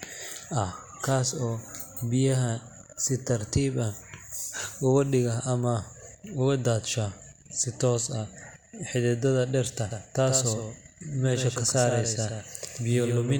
ah, kaas oo biyaha si tartiib ah ugu shuba ama ugu daadsha si toos ah xididdada dhirta. Tani waxay meesha ka saartaa biyo-dhumin